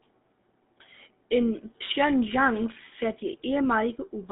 In Pjöngjang fährt die ehemalige U-Bahn